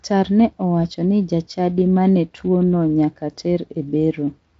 ne owacho ni jachadi mane tuono nyaka ter e bero.